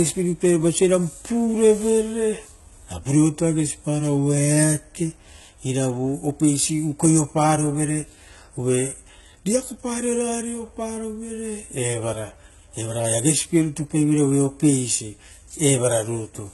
agesipierutu paivera vosia irava purevere, ravurivira rutu agesi para uva eake iravu apeisi ukaio parovere uva reako pararagai reoparovere evara, evara ragai agesipie rutupaiveira evara rutu